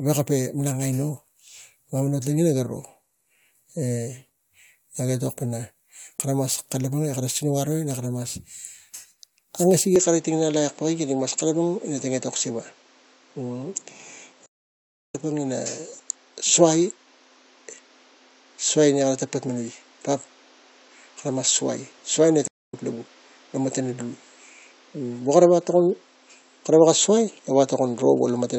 po malang aino. Mamana ot logina ga ro e naga etok kara mas kalapang e tug aroi angasigi kara mik mas kalapang etok siva kalapang ina suai, suai ani kara ang patmanui kara mas suai, suai ne tang ot ga lava lo matana luui vo kara veko tokon suai gaveko ro